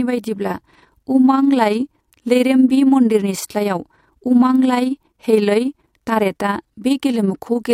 बायदिब्ला उमां लाइ लैरेम्बी मन्दिरनि सिथ्लायाव उमां लाइ हेलइ तारेटआ बे गेलेमुखौ